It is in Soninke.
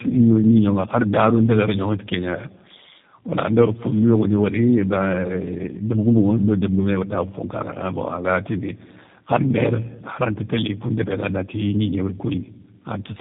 gnignonŋa khar darou ndaga régnon ŋa ti kégna wala ndo foulou yogoni wori, ébéinn euuhh déb goumounŋa ndo débgoumé yogo takhou fon nkara bon aga tini khar néré aranti téli koun ndébé ŋanantiy gnigné kouyini, ante